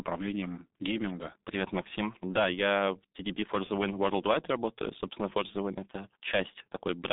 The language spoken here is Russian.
направлением гейминга. Привет, Максим. Да, я в DDB for the Win Worldwide работаю. Собственно, for the Win — это часть, такой